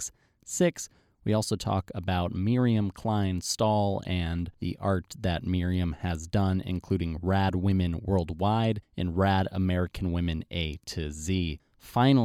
We also talk about Miriam Klein Stahl and the art that Miriam has done, including Rad Women Worldwide and Rad American Women A to Z. Finally,